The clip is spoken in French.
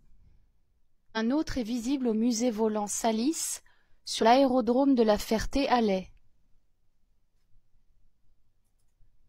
Un autre est visible au musée volant Salis sur l'aérodrome de La Ferté-Alais.